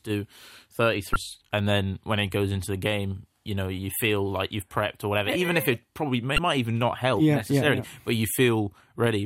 do 30 throws. And then when it goes into the game, you know, you feel like you've prepped or whatever, even if it probably may, might even not help yeah, necessarily, yeah, yeah. but you feel ready.